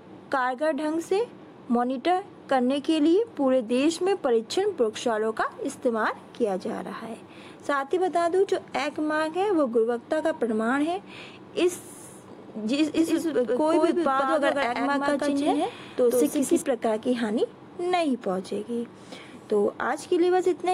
कारगर ढंग से मॉनिटर करने के लिए पूरे देश में परीक्षण प्रयोगशालाओं का इस्तेमाल किया जा रहा है साथ ही बता दूं जो एक मार्ग है वो गुणवत्ता का प्रमाण है इस जिस इस कोई भी उत्पाद हो अगर एग मार्क का चिन्ह है तो उससे किसी प्रकार की हानि नहीं पहुंचेगी तो आज के लिए बस इतना